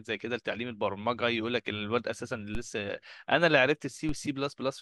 زي كده لتعليم البرمجه يقول لك الواد اساسا اللي لسه انا اللي عرفت السي والسي بلس بلس